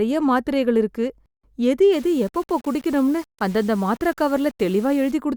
மாத்திரைகள் இருக்கு... எது எது எப்பெப்போ குடிக்கணும்னு அந்தந்த மாத்திர கவர்ல தெளிவா எழுதி